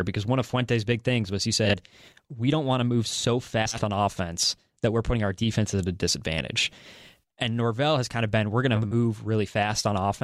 because one of Fuente's big things was he said we don't want to move so fast on offense that we're putting our defense at a disadvantage. And Norvell has kind of been we're going to move really fast on